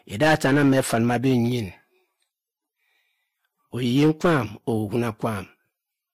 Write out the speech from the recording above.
eda chambin nyin oyinyim kwam ohuna kwam